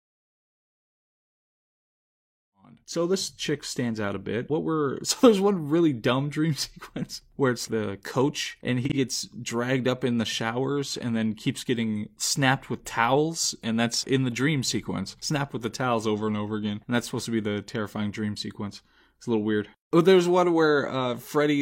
generic blonde girl who just looks kind of plain blonde. So this chick stands out a bit. What were so there's one really dumb dream sequence where it's the coach and he gets dragged up in the showers and then keeps getting snapped with towels. And that's in the dream sequence. Snap with the towels over and over again. And that's supposed to be the terrifying dream sequence. It's a little weird. Oh, there's one where uh, Freddy